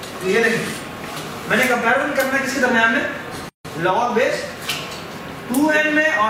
तो ये देखिए मैंने कंपेरिजन करना है किसके दरम्यान में लॉग बेस टू एन में और